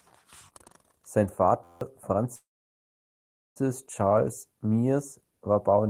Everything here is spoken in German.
Sein Vater, Francis Charles Miers, war